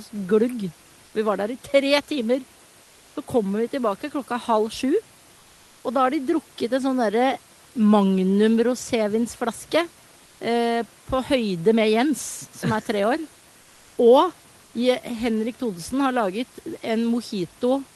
oss glugg. Vi var der i tre timer. Så kommer vi tilbake klokka halv sju, og da har de drukket en sånn derre Magnum rosévinsflaske eh, på høyde med Jens, som er tre år. Og Henrik Thodesen har laget en mojito